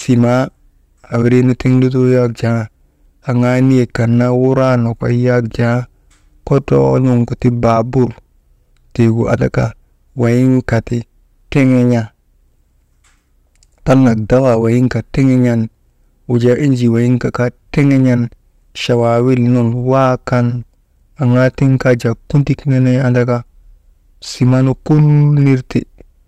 simaa awiriinu tiŋ lutoo yak jaa aŋaa niyek kan naa wuraa nokoy yak jaa, kudroo nuŋuti baabur tiigu andaka wayinka ti, triŋin̰a, talnaak dawaa wayinka triŋin̰an. Wujaa enjii wayiŋka kaa triŋin̰an chawaawil nun waakan, aŋaa tiŋ kaa jaa kundik nenee andaka sima nu kulnir ti